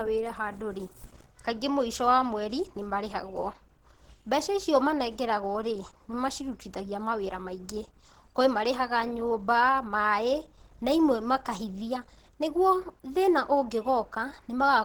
wĩra handũ rĩ, kaingĩ mũico wa mweri nĩmarĩhagwo, mbeca icio manengeragwo rĩ nĩ macirutithagia mawĩra maingĩ; kwĩ marĩhaga nyũmba, maĩ na ĩmwe makahithia, nĩguo thĩna ũngĩgoka nĩmagakorwa